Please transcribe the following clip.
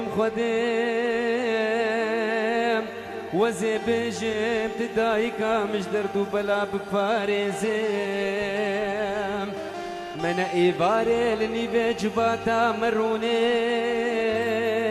خۆدێم وزي بێژێم تدایکامش دەرد دردو بلا بپارێزێم من ئیوارێ لني بجباتا مروني